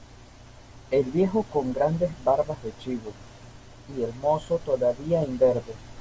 el viejo con grandes barbas de chivo, y el mozo todavía imberbe.